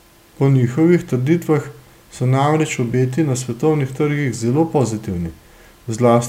Po njihovih trditvah so namreč obeti na svetovnih trgih zelo pozitivni, zlasti